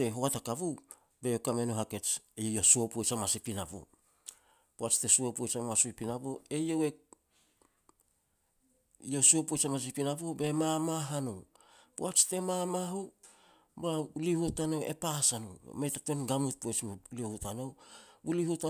hoat hakap u, be eiau ka me nu hakej, eiau ya sua poij hamas i pinapo. Poaj te sua hamas u i pinapo, eiau e eiau e sua poij hamas i pinapo be mamah a no. Poaj te mamah u, ba u liho tanou e pas a no, mei ta tuan ni gamut poij miu liho tanou. Bu liho